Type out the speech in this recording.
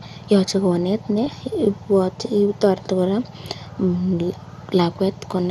yochei konet